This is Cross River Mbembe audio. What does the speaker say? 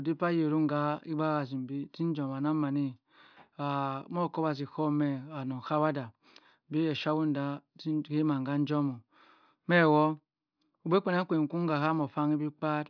ody cayenm ki igbahazim bi zim jom anang maneh ah mo kowazhy chom meh anong kawadah bi eshawo dah zini mam cha njom oh meh wo ogbekpienangkpien nhahamo kpanyi bi kpa